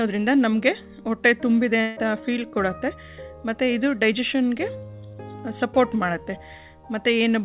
ತಿನ್ನೋದ್ರಿಂದ ನಮಗೆ ಹೊಟ್ಟೆ ತುಂಬಿದೆ ಅಂತ ಫೀಲ್ ಕೊಡತ್ತೆ ಮತ್ತು ಇದು ಡೈಜೆಷನ್ಗೆ ಸಪೋರ್ಟ್ ಮಾಡುತ್ತೆ ಮತ್ತು ಏನು